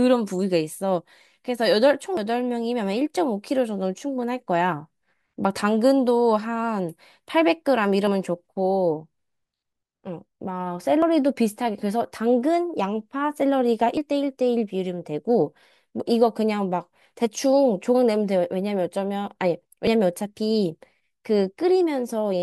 그런 부위가 있어. 그래서 여덟, 총 8명이면 1.5kg 정도는 충분할 거야. 막 당근도 한 800g 이러면 좋고, 어, 막 샐러리도 비슷하게 그래서 당근, 양파, 샐러리가 1대 1대 1 비율이면 되고 뭐 이거 그냥 막 대충 조각 내면 돼요. 왜냐면 어쩌면 아니 왜냐면 어차피 그 끓이면서